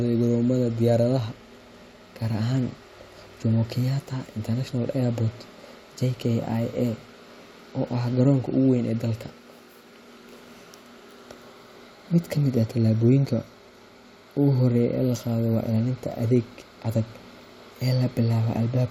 ee garoomada diyaaradaha, gaar ahaan Jomo Kenyatta International Airport JKIA oo ah garoonka ugu weyn ee dalka. Mid ka mid ah tallaabooyinka ugu horreeya ee la qaado waa ilaalinta adag ee laga bilaabo albaabka